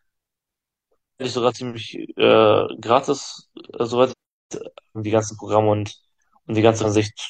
eigentlich sogar ziemlich äh, gratis, äh, soweit um die ganzen Programme und um die ganze an sich zu,